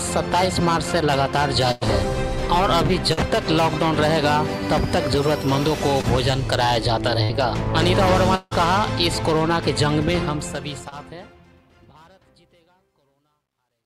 27 मार्च से लगातार जारी है और अभी जब तक लॉकडाउन रहेगा तब तक जरूरतमंदों को भोजन कराया जाता रहेगा अनिता वर्मा कहा इस कोरोना के जंग में हम सभी साथ हैं भारत जीतेगा कोरोना हारेगा